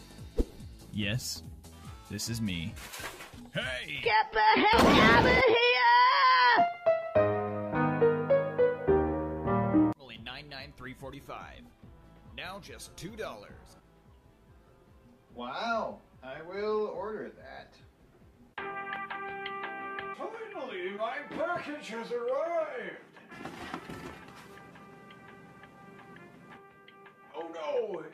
Yes, this is me. Hey! Get the hell out of here! Only 99345. Now just $2. Wow, I will order that. Finally, my package has arrived! Oh no,